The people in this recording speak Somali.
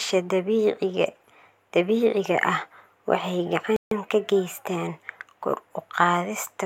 dabiiciga ah waxay gacan ka geystaan ??kor u qaadista